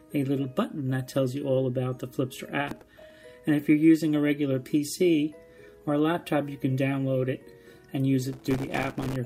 a little button that tells you all about the Flipster app. And if you're using a regular PC or a laptop, you can download it and use it through the app on your